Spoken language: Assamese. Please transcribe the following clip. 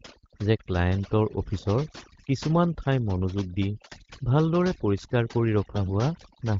যে ক্লায়েণ্টৰ অফিচৰ কিছুমান ঠাই মনোযোগ দি ভালদৰে পৰিষ্কাৰ কৰি ৰখা হোৱা